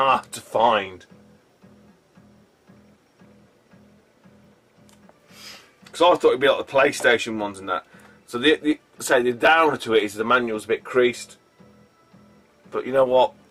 hard to find. because I thought it'd be like the PlayStation ones and that. So the, the say the downer to it is the manual's a bit creased, but you know what?